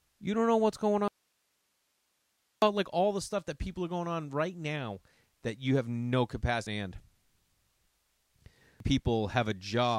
You don't know what's going on about like all the stuff that people are going on right now that you have no capacity understand. people have a job?